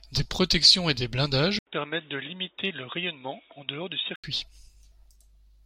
Des protections et des blindages permettent de limiter le rayonnement en dehors du circuit.